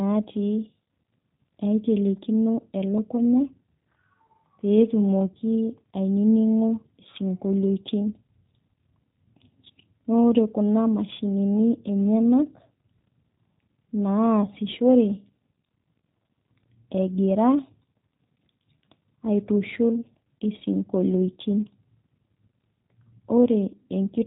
naatii naitelekino elukunya, pee etumoki ainining'o isinkolioitin. Naa ore kuna mashinini enyena naasishore, egira aitushul isinkolioitin. Ore